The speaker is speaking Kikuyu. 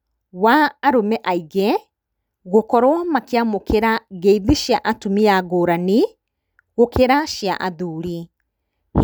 wa arũme aingĩ gũkowo makĩamũkĩra ngeithi cia atumia ngurani gũkĩra cia athuri.